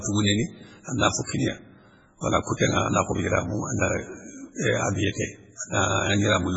matougouné ni, ana fokiniya wala kouténŋa ana khobe yiramou ana éuuhhh habiyé téy, ana gniramou